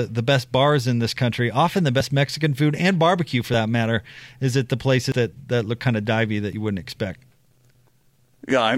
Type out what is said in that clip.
the best bars in this country, often the best Mexican food and barbecue for that matter is at the places that, that look kind of divey that you wouldn't expect. Yeah, I